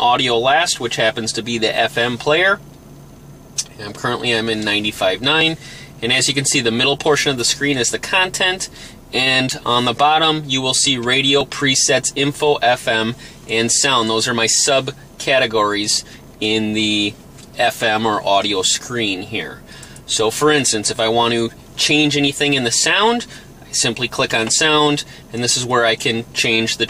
audio last, which happens to be the FM player. I'm currently I'm in 95.9. And as you can see, the middle portion of the screen is the content, and on the bottom you will see radio presets info FM and sound those are my subcategories in the FM or audio screen here so for instance if I want to change anything in the sound I simply click on sound and this is where I can change the